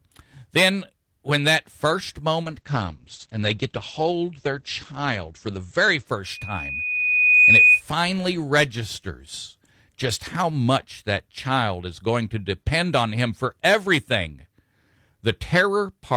Then when that first moment comes and they get to hold their child for the very first time and it finally registers just how much that child is going to depend on him for everything, the terror